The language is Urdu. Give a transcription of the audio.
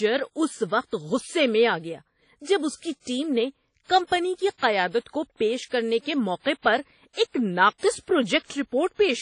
اس وقت غصے میں آ گیا جب اس کی ٹیم نے کمپنی کی قیادت کو پیش کرنے کے موقع پر ایک ناقص پروجیکٹ رپورٹ پیش